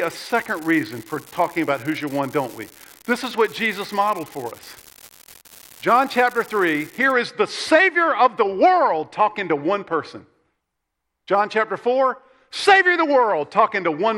a second reason for talking about who's your one, don't we? This is what Jesus modeled for us. John chapter 3, here is the Savior of the world talking to one person. John chapter 4, Savior of the world talking to one